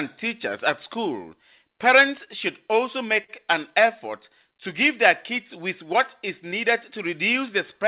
and teachers at school, parents should also make an effort to give their kids with what is needed to reduce the spread